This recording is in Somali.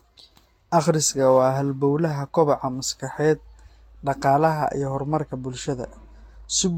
Akhrisku waa halbowlaha kobaca maskaxeed, dhaqaalaha, iyo horumarka bulshada. Si